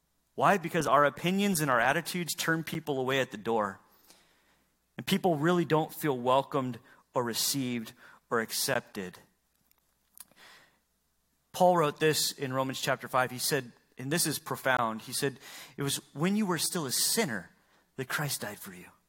Why? Because our opinions and our attitudes turn people away at the door. And people really don't feel welcomed or received or accepted. Paul wrote this in Romans chapter 5. He said, and this is profound, he said, It was when you were still a sinner that Christ died for you.